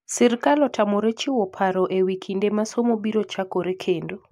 Sirkal otamore chiwo paro e wi kinde ma somo biro chakore kendo.